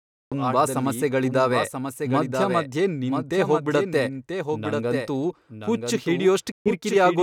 video ಆಟ್ದಲ್ಲಿ ತುಂಬಾ ಸಮಸ್ಯೆಗಳಿದಾವೆ, ಮಧ್ಯ ಮಧ್ಯೆ ನಿಂತೇಹೋಗ್ಬಿಡತ್ತೆ, ನಂಗಂತೂ ಹುಚ್ಚ್ ಹಿಡ್ಯೋಷ್ಟ್ ಕಿರ್ಕಿರಿ